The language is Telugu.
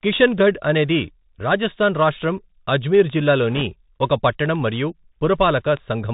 కిషన్గఢ్ అనేది రాజస్థాన్ రాష్ట్రం, అజ్మీర్ జిల్లాలోని ఒక పట్టణం మరియు పురపాలక సంఘము.